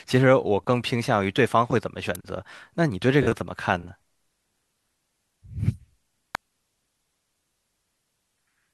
其实我更偏向于对方会怎么选择，那你对这个怎么看呢？